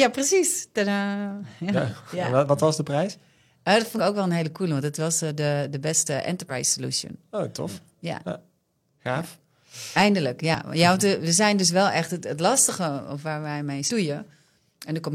Ja, precies. Tada. Ja. ja. Wat, was de prijs? Eh, dat vond ik ook wel een hele coole, want het was eh, de, de beste enterprise solution. Oh, tof. Ja. ja. Gaaf. Eindelijk, ja. we zijn dus wel echt het, het lastige of waar wij mee stoeien. En dan kom